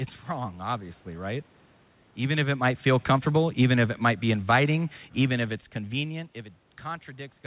it's wrong, obviously, right? even if it might feel comfortable, even if it might be inviting, even if it's convenient, if it contradicts